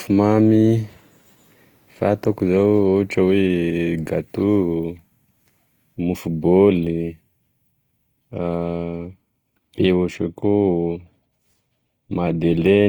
mofomamy fantako zao ohatry oe gateau, mofo boly, pain au choco, madeleine.